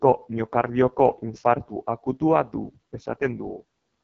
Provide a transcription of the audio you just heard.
miokardioko infartu akutua du, esaten dugu.